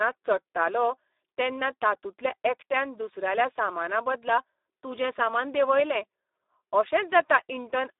चडटालो तेन्ना तातूंतल्या एकट्यान दुसऱ्याल्या सामानाबदला तुजें सामान देंवयलें. अशेंच जाता इंटर्न